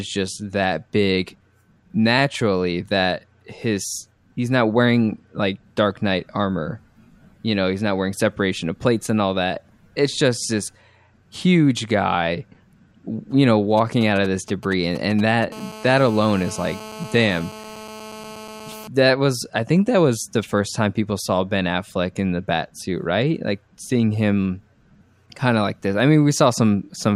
just that big naturally that his he's not wearing like Dark Knight armor. You know, he's not wearing separation of plates and all that. It's just this huge guy, you know, walking out of this debris, and, and that that alone is like, damn. That was, I think, that was the first time people saw Ben Affleck in the bat suit, right? Like seeing him kind of like this. I mean, we saw some some